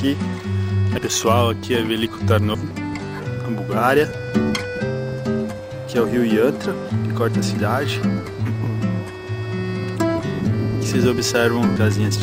aqui. Aí pessoal, aqui é Veliko Tarnovo, na Bulgária, que é o rio Yantra, que corta a cidade. Aqui vocês observam casinhas